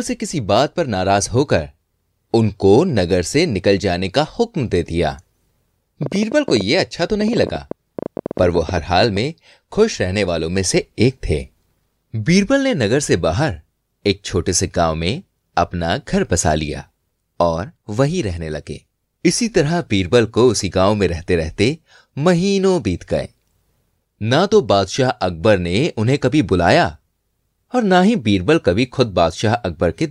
से किसी बात पर नाराज होकर उनको नगर से निकल जाने का हुक्म दे दिया बीरबल को यह अच्छा तो नहीं लगा पर वो हर हाल में खुश रहने वालों में से एक थे बीरबल ने नगर से बाहर एक छोटे से गांव में अपना घर बसा लिया और वहीं रहने लगे इसी तरह बीरबल को उसी गांव में रहते रहते महीनों बीत गए ना तो बादशाह अकबर ने उन्हें कभी बुलाया और ना ही बीरबल कभी खुद बादशाह अकबर के